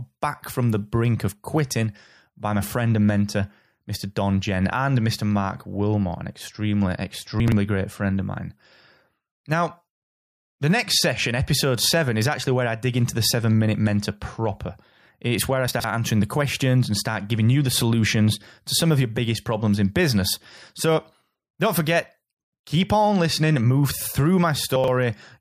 back from the brink of quitting by my friend and mentor, Mr. Don Jen, and Mr. Mark Wilmot, an extremely, extremely great friend of mine. Now, the next session, episode seven, is actually where I dig into the seven minute mentor proper. It's where I start answering the questions and start giving you the solutions to some of your biggest problems in business. So don't forget, keep on listening, move through my story.